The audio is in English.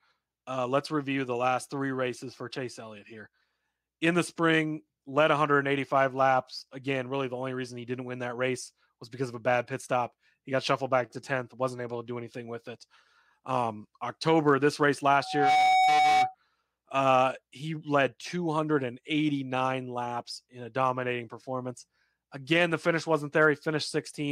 Uh, let's review the last three races for Chase Elliott here. In the spring, led 185 laps. Again, really the only reason he didn't win that race was because of a bad pit stop. He got shuffled back to 10th, wasn't able to do anything with it. Um, October, this race last year in October, uh, he led 289 laps in a dominating performance. Again, the finish wasn't there. He finished 16th.